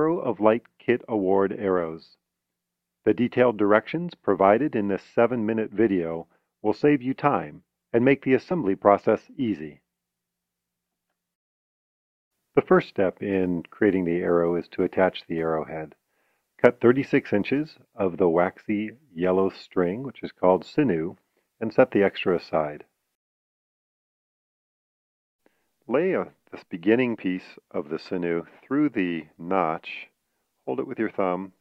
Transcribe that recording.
of Light Kit Award arrows. The detailed directions provided in this 7-minute video will save you time and make the assembly process easy. The first step in creating the arrow is to attach the arrowhead. Cut 36 inches of the waxy yellow string, which is called sinew, and set the extra aside lay a, this beginning piece of the sinew through the notch, hold it with your thumb,